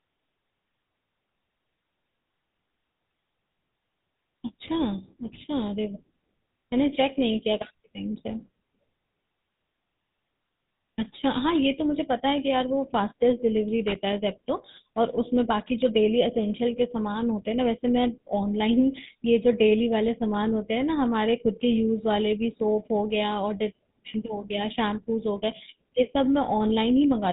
अच्छा अच्छा अरे वाह मैंने चेक नहीं किया काफी टाइम से अच्छा हाँ ये तो मुझे पता है कि यार वो फास्टेस्ट डिलीवरी देता है जेप्टो और उसमें बाकी जो डेली एसेंशियल के सामान होते हैं ना वैसे मैं ऑनलाइन ये जो डेली वाले सामान होते हैं ना हमारे खुद के यूज वाले भी सोप हो गया और डिटर्जेंट हो गया शैम्पूज हो गए ये सब मैं ऑनलाइन ही मंगाती